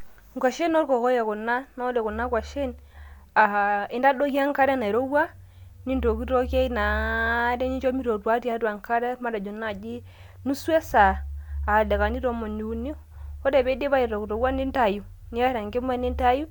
nkwashen oorkokoyok kuna naa ore kuna kwashen aa intadoiki enkare nairowua nintokitokie ina are nincho meitotua tiatua enkare matejo naaji nusu esaa aa ildakikani tomoni uni ore piidip aitoktoka nintayu niarr enkima nintayu